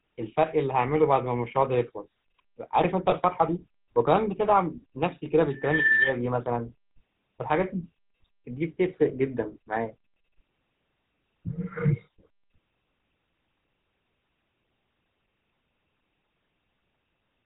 الفرق اللي هعمله بعد ما المشروع ده يخلص عارف انت الفرحه دي وكمان بتدعم نفسي كده بالكلام الايجابي مثلا والحاجات دي بتفرق جدا معايا